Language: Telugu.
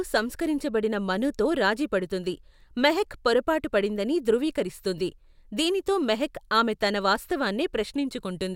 సంస్కరించబడిన మనుతో రాజీ పడుతుంది, మెహక్ పొరపాటు పడిందని ధృవీకరిస్తుంది, దీనితో మెహక్ ఆమె తన వాస్తవాన్నే ప్రశ్నించుకుంటుంది.